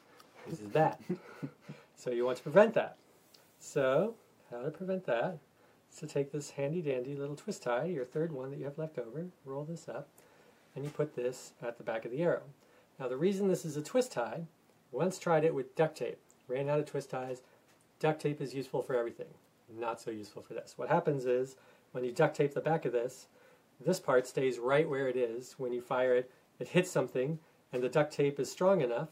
This is that. so you want to prevent that. So how to prevent that? Is to take this handy dandy little twist tie, your third one that you have left over, roll this up, and you put this at the back of the arrow. Now the reason this is a twist tie once tried it with duct tape. Ran out of twist ties. Duct tape is useful for everything. Not so useful for this. What happens is, when you duct tape the back of this, this part stays right where it is. When you fire it, it hits something, and the duct tape is strong enough